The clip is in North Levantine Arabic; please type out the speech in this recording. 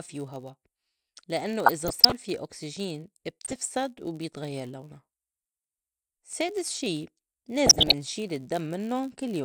فيو هوا لإنّو إذا صار في أوكسيجين بتفسَد وبيتغيّر لوْنا. سادس شي لازم نشيل الدّم مِنُّن كل